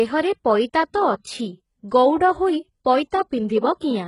ଦେହରେ ପଇତା ତ ଅଛି, ଗଉଡ଼ ହୋଇ ପଇତା ପିନ୍ଧିବ କିଆଁ ।